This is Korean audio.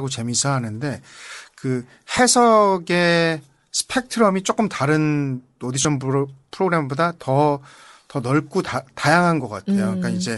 재미있어 하는데 그 해석의 스펙트럼이 조금 다른 오디션 프로그램보다 더, 더 넓고 다, 다양한 것 같아요. 그러니까 음. 그러니까 이제